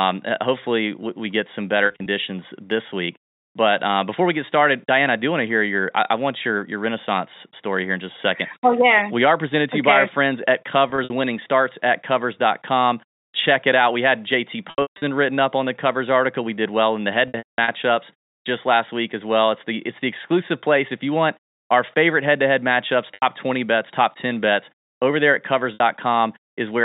Um, eh, hopefully, we get some better conditions this week. But uh, before we get started, Diane, I do want to hear your. I, I, want your your Renaissance story here in just a second. Oh yeah. We are presented to you okay. by our friends at Covers. Winning starts at covers.com. Check it out. We had JT Poston written up on the covers article. We did well in the head-to-head matchups just last week as well. It's the it's the exclusive place if you want our favorite head-to-head matchups, top 20 bets, top 10 bets. Over there at covers.com is where